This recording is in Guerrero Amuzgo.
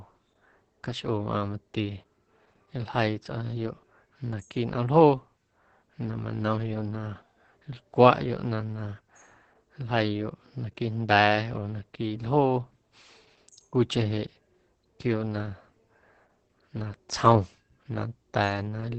caxꞌoomꞌaaⁿ mati nljeii tsꞌaⁿyoꞌ naquiiꞌ nꞌoomljoo na manomyoꞌ na nlcwaꞌyoꞌ na nljeiiyoꞌ naquiiꞌ jnda̱a̱, naquiiꞌ ljoo. Cwiicheⁿ jeꞌ quiooꞌ na natsjom nda̱a̱ na